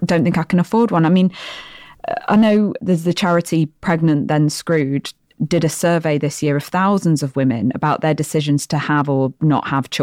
don't think I can afford one. I mean, uh, I know there's the charity Pregnant Then Screwed did a survey this year of thousands of women about their decisions to have or not have